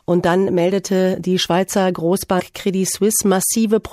und dann meldete die Schweizer Großbank Credit Suisse massive